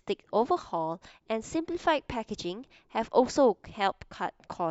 overhaul and simplified packaging have also helped cut